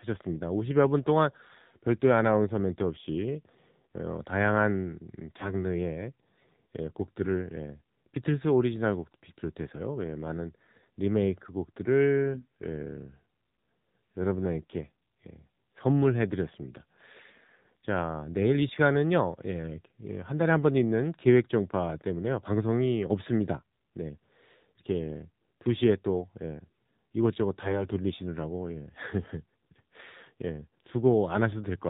하셨습니다. 50여 분 동안 별도의 아나운서 멘트 없이 어, 다양한 장르의 예, 곡들을 예, 비틀스 오리지널 곡 비롯해서요 예, 많은 리메이크 곡들을 예, 여러분에게 예, 선물해드렸습니다. 자, 내일 이 시간은요, 예, 예 한 달에 한 번 있는 계획정파 때문에요, 방송이 없습니다. 네. 이렇게 2시에 또, 예, 이것저것 다이얼 돌리시느라고, 예. 예, 수고 안 하셔도 될 것